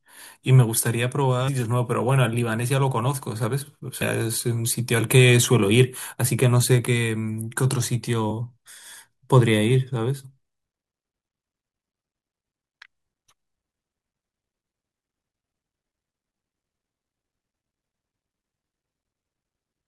y me gustaría probar sitios nuevos, pero bueno, el libanés ya lo conozco, ¿sabes? O sea, ya es un sitio al que suelo ir, así que no sé qué, mm, qué otro sitio... Podría ir, ¿sabes?